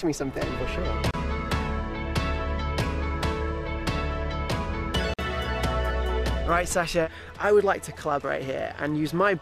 me something? For sure. Right, Sasha, I would like to collaborate here and use my